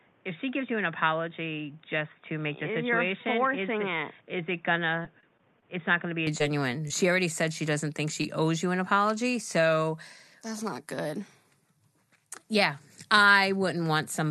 if she gives you an apology just to make the situation You're forcing is, it. is it gonna it's not gonna be a genuine. She already said she doesn't think she owes you an apology, so that's not good. Yeah, I wouldn't want